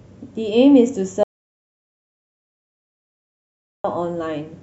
the aim is to serve online